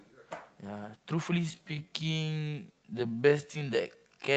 ya truthfully speaking the best thing that